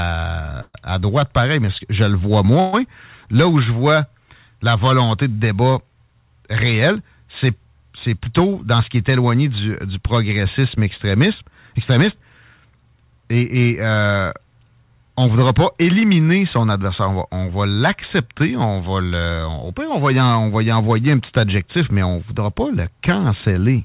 à, droite pareil, mais je le vois moins. Là où je vois la volonté de débat réel, c'est plutôt dans ce qui est éloigné du, progressisme extrémiste, extrémiste et, euh, on voudra pas éliminer son adversaire. On va, l'accepter, on va le. Au pire, on va, envoyer un petit adjectif, mais on voudra pas le canceller.